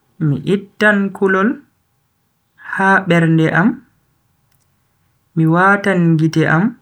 Mi ittan kulol ha bernde am, mi watan gite am